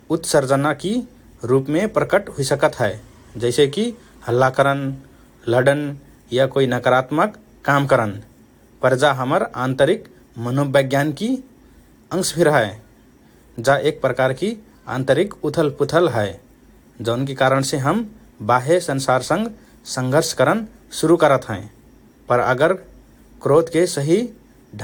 उत्सर्जनकि रुपमे प्रकट हुइसकत हए जैसेकि हल्ला करन, लडन या कोइ नकारात्मक काम करन । पर जा हमर आन्तरिक मनोविज्ञानकि अंश फिर हए । जा एक प्रकारकि आन्तरिक उथलपुथल हए, जौनकि कारणसे हम बाह्य संसारसँग संघर्ष करन शुरु करत हएँ । पर अगर क्रोधके सही